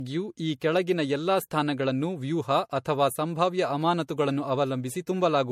ಈ ಕೆಳಗಿನ ಎಲ್ಲಾ ಸ್ಥಾನಗಳನ್ನು, ವ್ಯೂಹ ಅಥವಾ ಸಂಭಾವ್ಯ ಅಮಾನತುಗಳನ್ನು ಅವಲಂಬಿಸಿ ತುಂಬಲಾಗುವುದಿಲ್ಲ.